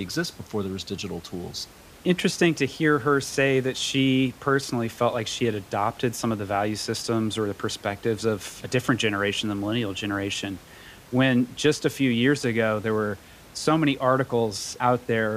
exist before there was digital tools interesting to hear her say that she personally felt like she had adopted some of the value systems or the perspectives of a different generation, the millennial generation, when just a few years ago there were so many articles out there,